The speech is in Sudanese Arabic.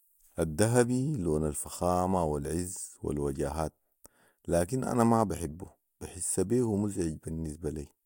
الدهبي لون الفخامه والعز والوجاهات لكن انا ما بحبه بحس بيه مزعج بالنسبه لي